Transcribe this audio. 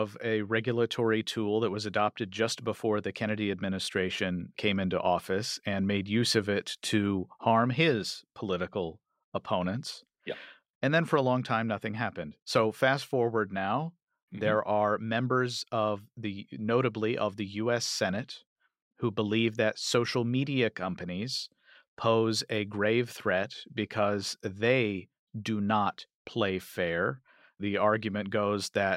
a regulatory tool that was adopted just before the Kennedy administration came into office and made use of it to harm his political opponents. Yeah. And then for a long time, nothing happened. So fast forward now, mm-hmm. there are members of the, notably of the U.S. Senate, who believe that social media companies pose a grave threat because they do not play fair. The argument goes that